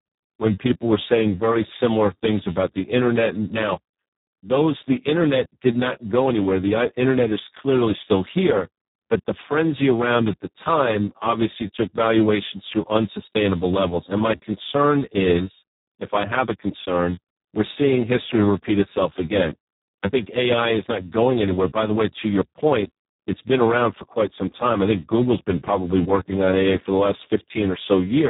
when people were saying very similar things about the internet. And now, those, the internet did not go anywhere. The internet is clearly still here. But the frenzy around at the time obviously took valuations to unsustainable levels. And my concern is if I have a concern, we're seeing history repeat itself again. I think AI is not going anywhere. By the way, to your point, it's been around for quite some time. I think Google's been probably working on AI for the last 15 or so years.